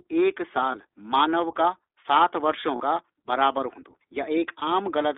एक साल मानव का सात सालो का बराबर होन्दु। या एक आम गलत